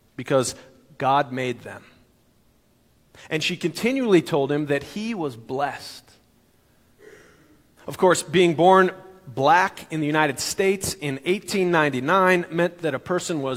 because God made them. And she continually told him that he was blessed. Of course, being born black in the United States in 1899 meant that a person was